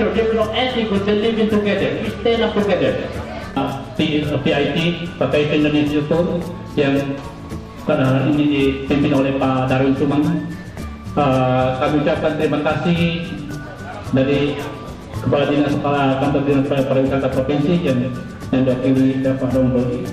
develop ethic with they're living together. We stand up together. PIT, Partai Indonesia itu yang uh, ini dipimpin oleh Pak Darwin Sumang. Uh, eh, kami ucapkan terima kasih dari Kepala Dinas Kepala Kantor Dinas Pariwisata Provinsi yang yang diwakili Pak Domboli